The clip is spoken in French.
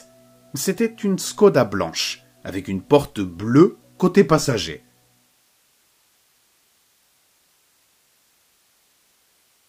C'était une Skoda blanche, avec une porte bleue côté passager. Elle s'est arrêtée à une dizaine de mètres et un homme en est sorti.